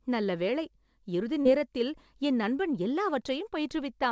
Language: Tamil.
நல்ல வேளை இறுதி நேரத்தில் என் நண்பன் எல்லாவற்றையும் பயிற்றுவித்தான்.